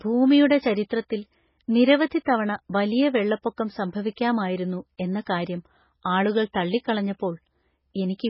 ഭൂമിയുടെ ചരിത്രത്തിൽ നിരവധി തവണ വലിയ വെള്ളപ്പൊക്കം സംഭവിക്കാമായിരുന്നു എന്ന കാര്യം ആളുകൾ തള്ളിക്കളഞ്ഞപ്പോൾ എനിക്ക്